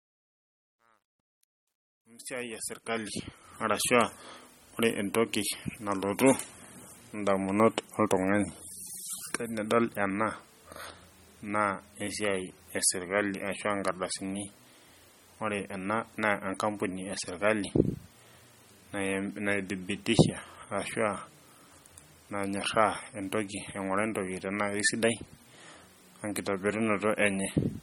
naa esiai esirkali arashua ore entoki nalotu indamunot oltung'ani tenedol ena naa esiai esirkali ashua inkardasini ore ena naa enkampuni esirkali naithibitisha arashua nanyorraa entoki aing'uraa entoki tenaa kisidai enkitobirunoto enye